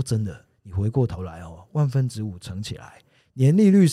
真的，你回过头来哦，万分之五乘起来，年利率